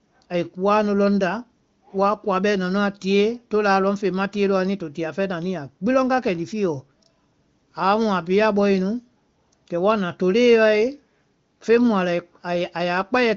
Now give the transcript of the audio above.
ai koaa nu lɔŋnda, woa kua bɛna nu a tie, toláa a lɔŋ feŋ fɛe ma tie lɔɔ anu to ti a fɛɛ na nu ya gbi lɔŋ wa kɛ lifiɔ. Amu a bhii a bɔe nu, kɛ woa na toloe waee, feŋ mu a lɔ ai- ai ya kpai